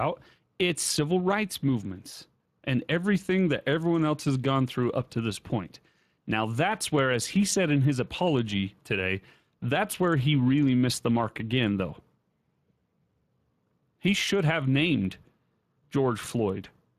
about, it's civil rights movements and everything that everyone else has gone through up to this point. Now, that's where, as he said in his apology today, that's where he really missed the mark again, though. He should have named George Floyd,